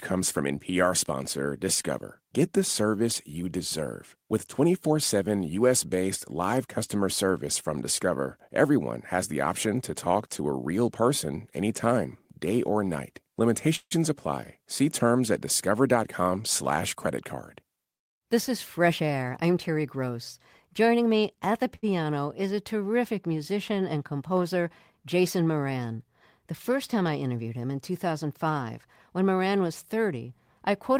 comes from NPR sponsor Discover. Get the service you deserve. With 24 7 US based live customer service from Discover, everyone has the option to talk to a real person anytime, day or night. Limitations apply. See terms at discover.com/slash credit card. This is Fresh Air. I'm Terry Gross. Joining me at the piano is a terrific musician and composer, Jason Moran. The first time I interviewed him in 2005, when Moran was 30, I quoted